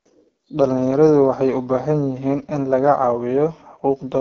Dhalinyaradu waxay u baahan yihiin in laga wacyigeliyo xuquuqdooda